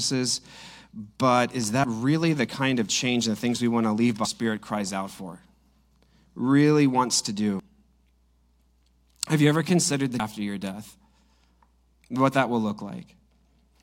practices, but is that really the kind of change and the things we want to leave spirit cries out for? Really wants to do. Have you ever considered the after your death? What that will look like?